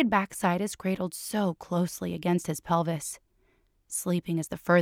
backside is cradled so closely against his pelvis. Sleeping is the furthest